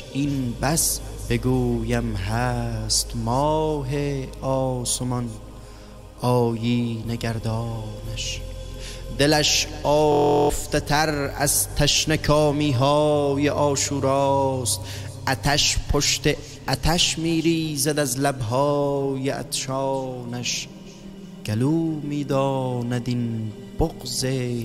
این بس بگویم هست ماه آسمان آیی گردانش دلش آشفته تر از تشنکامی های آشوراست اتش پشت اتش میریزد از لبهای اتشانش گلو میداند این بغز